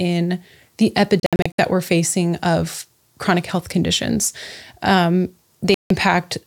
in the epidemic that we're facing of chronic health conditions. Um, they impact